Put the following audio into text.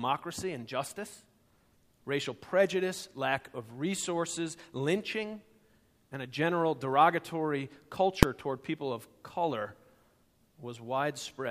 democracy and justice racial prejudice, lack of resources, lynching, and a general derogatory culture toward people of color was widespread